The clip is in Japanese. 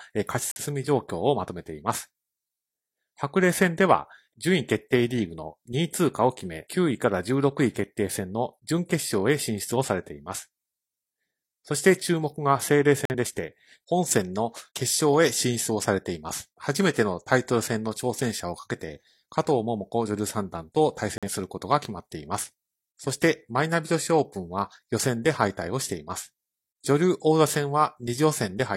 勝ち進み状況をまとめています。白麗戦では、順位決定リーグの2位通過を決め、9位から16位決定戦の準決勝へ進出をされています。そして注目が精霊戦でして、本戦の決勝へ進出をされています。初めてのタイトル戦の挑戦者をかけて、加藤桃子女流三段と対戦することが決まっています。そしてマイナビ女子オープンは予選で敗退をしています。女流王座戦は二次予選で敗